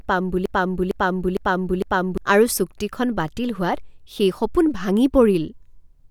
পাম বুলি আৰু চুক্তিখন বাতিল হোৱাত সেই সপোন ভাঙি পৰিল।